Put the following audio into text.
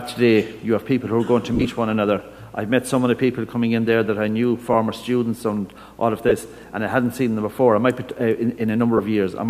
today, you have people who are going to meet one another. I've met so many people coming in there that I knew, former students and all of this, and I hadn't seen them before. I might be, uh, in, in a number of years. I